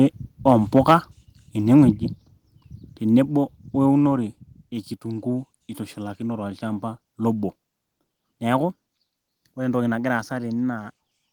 oompuka enewueji tenebo weunore e kitunguu itushulakino tolchamba lobo neeku ore entoki nagira aasa tene naa